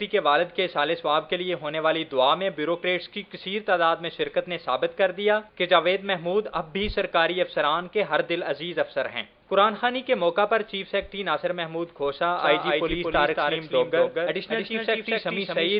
के वालद के इसाले स्वाब के लिए होने वाली दुआ में ब्यूरोक्रेट्स की कसर तादाद में शिरकत ने साबित कर दिया कि जावेद महमूद अब भी सरकारी अफसरान के हर दिल अजीज अफसर हैं कुरान खानी के मौका पर chief secretary Nasir Mahmood Khosa IG police Tariq Saleem Dogar additional chief secretary Shami Saeed